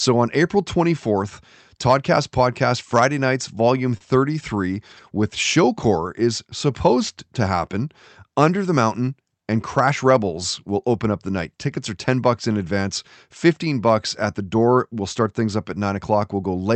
So on April 24th, Toddcast Podcast Friday Nights Volume 33 with Showcore is supposed to happen. Under the Mountain and Crash Rebels will open up the night. Tickets are 10 bucks in advance, 15 bucks at the door. We'll start things up at 9 o'clock. We'll go